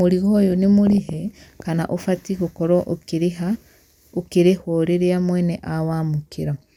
mũrigo ũyũ nĩ mũrĩhe kana ũbatie gũkorwo ũkĩrĩhwo rĩrĩa mwena akorwo akĩwamũkĩra